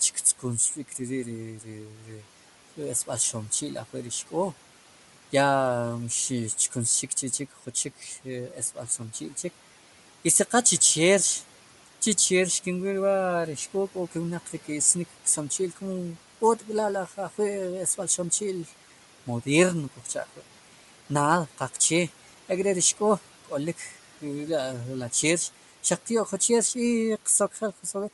kchkussik ri, ri ri esb'al somechi'l ajwi' ri xk'o ya mxi'chkunsxik chichik juchik ju esb'al somechi'l chik i si qal chi cherx, chicheerx kin wil waa ri xk'o k'o ke wnaq ri ki'anik kaomechi'l kum k't'tla ajwi' esb'al somechi'l modeerno kujcha'ajwi' naad qaqchee ek're ri xk'oo k'olik la'ri cheerx xaq qyo'k jun cheer i qsokjel, qsokjesl i